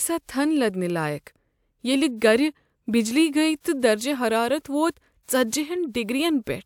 گیساتھن لدٕنہِ لایكھ ییٚلہ گھرِ بجلی گٔیہ تہٕ درجہ ہرارت ووت ژٔتجہَن ڈگرین پٮ۪ٹھ